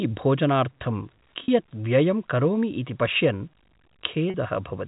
भोजनार्थं कियत् व्ययं करोमि इति पश्यन् खेदः भवति।